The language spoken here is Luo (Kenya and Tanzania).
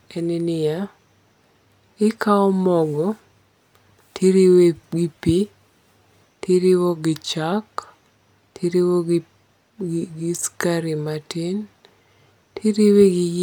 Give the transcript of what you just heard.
en ni ya, ikawo mogo tiriwe gi pi, to iriwo gichak to iriwe gi skari matin, tiriwe gi